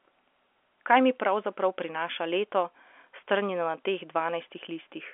Kaj mi pravzaprav prinaša leto, strnjeno na teh dvanajstih listih?